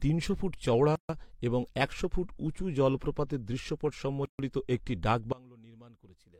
তিনশো ফুট চওড়া এবং একশো ফুট উঁচু জলপ্রপাতের দৃশ্যপট সম্বলিত একটি ডাক বাংলো নির্মাণ করেছিলেন।